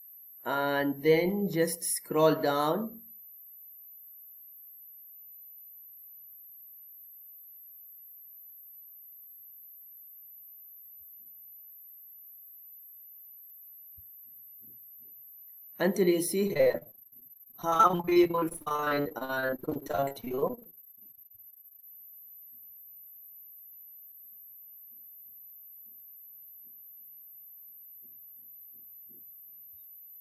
and then just scroll down until you see here how people find and contact you